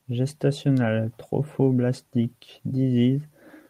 Gestational trophoblastic disease